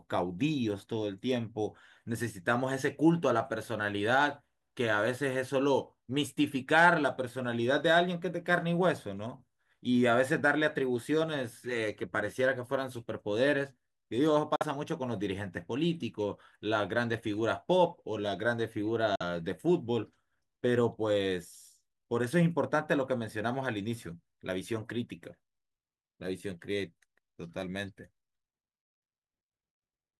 caudillos todo el tiempo, necesitamos ese culto a la personalidad, que a veces es solo mistificar la personalidad de alguien que es de carne y hueso, ¿no? Y a veces darle atribuciones eh, que pareciera que fueran superpoderes. Y digo, eso pasa mucho con los dirigentes políticos las grandes figuras pop o las grandes figuras de fútbol, pero pues por eso es importante lo que mencionamos al inicio, la visión crítica, la visión crítica, totalmente,